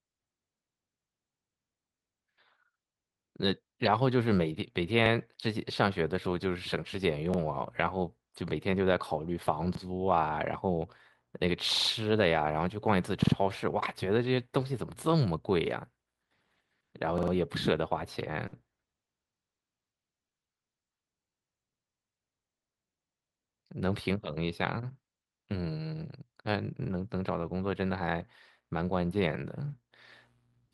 那然后就是每天每天之前上学的时候就是省吃俭用啊，然后就每天就在考虑房租啊，然后那个吃的呀，然后去逛一次超市，哇，觉得这些东西怎么这么贵呀？然后也不舍得花钱，能平衡一下。嗯，嗯，能能找到工作真的还蛮关键的，